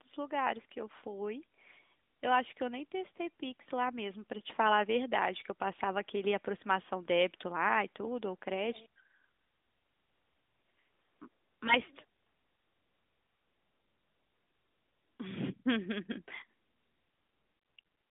dos lugares que eu fui. Eu acho que eu nem testei Pix lá mesmo, para te falar a verdade, que eu passava aquele aproximação débito lá e tudo, ou crédito. Mas